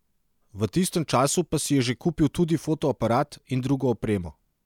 V tistem času pa si je že kupil tudi fotoaparat in drugo opremo.